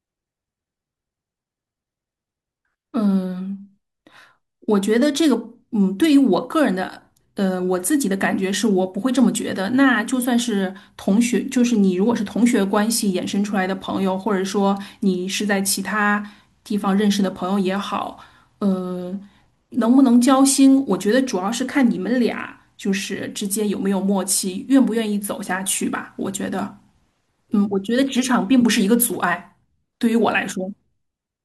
嗯，我觉得这个，嗯，对于我个人的，呃，我自己的感觉是我不会这么觉得。那就算是同学，就是你如果是同学关系衍生出来的朋友，或者说你是在其他地方认识的朋友也好，呃，能不能交心，我觉得主要是看你们俩就是之间有没有默契，愿不愿意走下去吧。我觉得，嗯，我觉得职场并不是一个阻碍，对于我来说，